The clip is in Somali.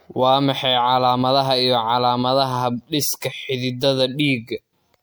Waa maxay calaamadaha iyo calaamadaha habdhiska xididdada dhiigga